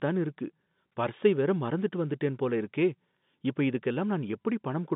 இருக்கு, பர்ஸை வேற மறந்துட்ட்டு வந்துட்டேன் போல இருக்கே. இப்ப இதுக்கெல்லாம் நான் எப்படி பணம்